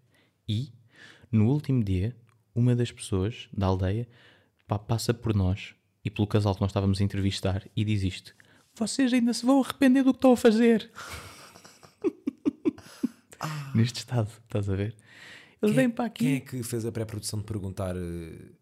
e, no último dia, uma das pessoas da aldeia pá, passa por nós e pelo casal que nós estávamos a entrevistar e diz isto: Vocês ainda se vão arrepender do que estão a fazer. Ah. neste estado, estás a ver? Eles quem, é vêm para aqui. Quem é que fez a pré-produção de perguntar? Eh,